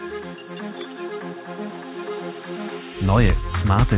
Neue, smarte